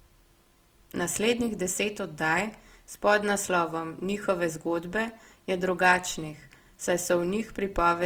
Naslednjih deset oddaj, s podnaslovom Njihove zgodbe, je drugačnih, saj so v njih pripovedi